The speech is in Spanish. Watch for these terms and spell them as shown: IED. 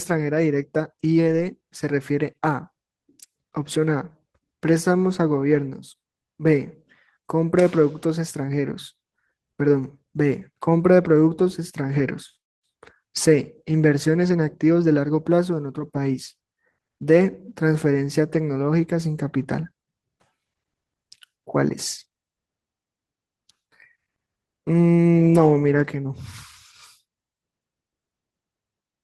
extranjera directa, IED, se refiere a, opción A, préstamos a gobiernos. B, compra de productos extranjeros. Perdón, B, compra de productos extranjeros. C, inversiones en activos de largo plazo en otro país. D, transferencia tecnológica sin capital. ¿Cuál es? Mm, no, mira que no.